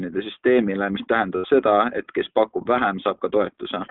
süsteemile, mis tähendab seda, et kes pakub vähem, saab ka toetuse.